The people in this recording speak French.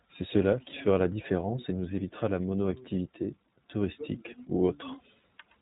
C’est cela qui fera la différence et nous évitera la mono-activité, touristique ou autre.